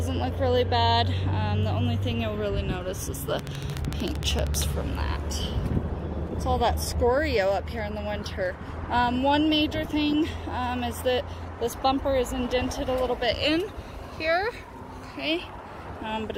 Doesn't look really bad. Um, the only thing you'll really notice is the paint chips from that. It's all that scoria up here in the winter. Um, one major thing um, is that this bumper is indented a little bit in here, okay? Um, but